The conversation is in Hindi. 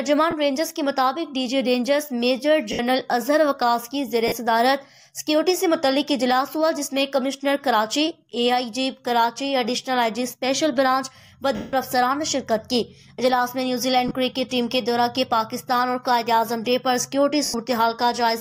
तर्जमान रेंजर्स के मुताबिक जी Rangers major general Azhar Waqas की जेर सदारत सिक्योरिटी से मतलब इजलास हुआ जिसमें commissioner Karachi A I G Karachi additional I G special branch व अफसरान ने शिरकत की अजलास में न्यूजीलैंड क्रिकेट टीम के दौरा के पाकिस्तान और कायद अजम डे पर सिक्योरिटी सूरत हाल का जायजा